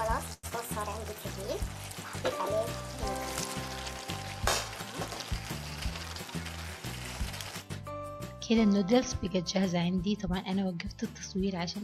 خلاص صار عندي ثقيل حطيت عليه كده النودلز بقت جاهزة عندي طبعا أنا وقفت التصوير عشان